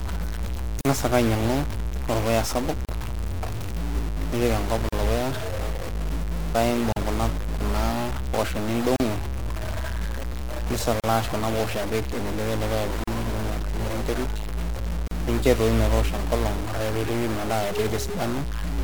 ing'as ake ainyiang'u orpuya sapuk nipik enkop ilo puya paimbung kuna, kuna poosho nindong'o nisalash kuna poosho apik aiteleki ele puya pee meibung naa enterit nincho etoyu metoosho enkolong ore ake peetoyu metaa etoito esidano